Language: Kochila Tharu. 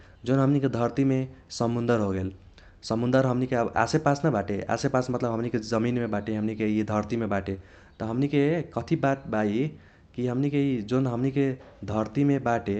जौन हमनीके धर्तीमे समुन्दर होगेल, समुन्दर हमनीके आब आसे पास न बाटे आसे पास मतलब हमनीके जमीनमे बाटे हमनीके इहे धर्तीमे बाटे । त हमनीके कथी बात बा इ कि हमनीके इ जौन हमनीके धर्तीमे बाटे